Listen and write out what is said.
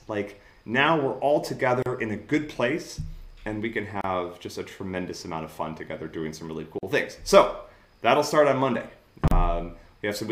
like now we're all together in a good place and we can have just a tremendous amount of fun together doing some really cool things. So that'll start on Monday. Um, we have some